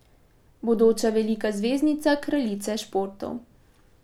Bodoča velika zvezdnica kraljice športov.